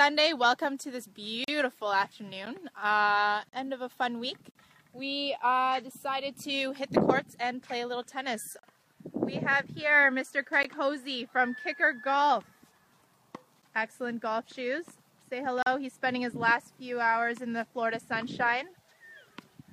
Sunday. Welcome to this beautiful afternoon. Uh, end of a fun week. We uh, decided to hit the courts and play a little tennis. We have here Mr. Craig Hosey from Kikkor Golf excellent golf shoes say hello. He's spending his last few hours in the Florida sunshine.